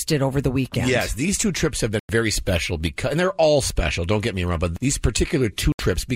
did over the weekend. Yes, these two trips have been very special because, and they're all special, don't get me wrong, but these particular two trips